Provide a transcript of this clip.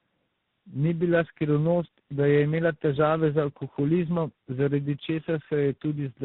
Ni bila skrivnost, da je imela težave z alkoholizmom, zaradi česar se je tudi